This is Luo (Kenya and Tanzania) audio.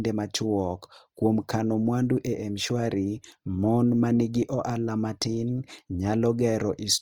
machuok kuom kano mwandu e Mshwari, mon manigi ohala matin nyalo gero